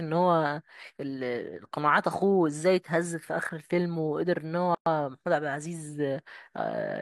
ان هو ال- القناعات اخوه ازاي اتهزت في اخر الفيلم وقدر ان هو محمود عبد العزيز آه،